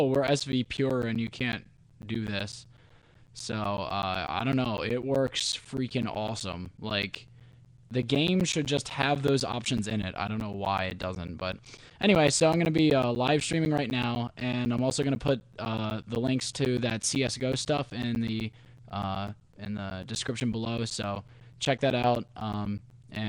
we're SV pure and you can't do this. So uh, I don't know. It works freaking awesome. Like the game should just have those options in it. I don't know why it doesn't, but anyway, so I'm going to be uh, live streaming right now, and I'm also going to put uh, the links to that CS:GO stuff in the uh, in the description below. So check that out, um, and